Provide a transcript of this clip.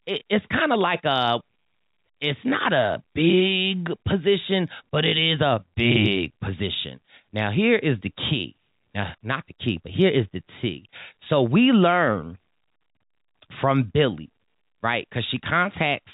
it, it's kind of like a it's not a big position, but it is a big position. Now, here is the key. Now, not the key, but here is the T. So we learn from Billy, right? Because she contacts